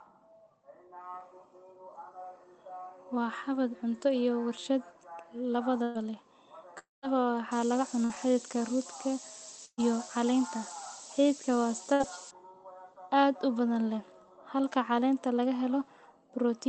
Wa xawad cunto iyo warshad intaba leh. cassava waxa lagacunaah xidika iyo calenta. Xididka wa starch ad ubadhan leh, halka calenta lagahelo protein